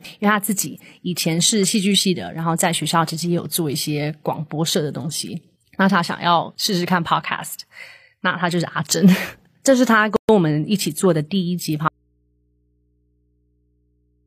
因为他自己以前是戏剧系的，然后在学校其实也有做一些广播社的东西，那他想要试试看 podcast，那他就是阿珍，这是他跟我们一起做的第一集 是